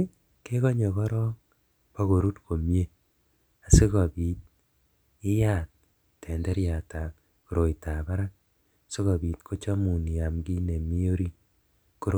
kekonye korong bokorur komie asikobit iyat tenderiatab koroitab barak sikobit kochomum iaam kit nemi orit